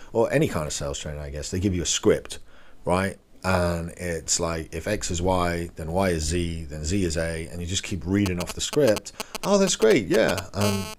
or any kind of sales training, I guess, they give you a script, right? And it's like if X is Y, then Y is Z, then Z is A, and you just keep reading off the script. Oh, that's great, yeah. And